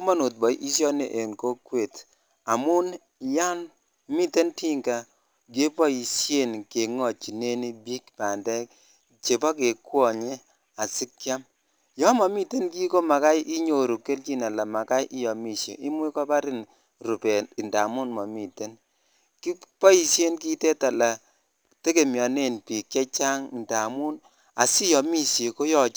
komonut boisioni en kokwet amun yan miten tinga keboisien kengochine bik bandek cheba kekwonye asikyam yon momiten ki komakai iyoru kelyin imuch kobarin rubet i ala makai iyomishe indamun momiten kiboshen kit itet ala tegemeone bik cheng indamun astonish koyoche